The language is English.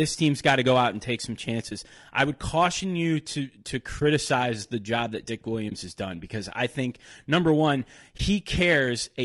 this team's got to go out and take some chances. I would caution you to to criticize the job that Dick Williams has done because I think number one, he cares a